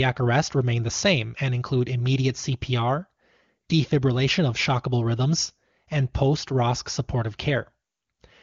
arrest remain the same and include immediate CPR, defibrillation of shockable rhythms, and post ROSC supportive care.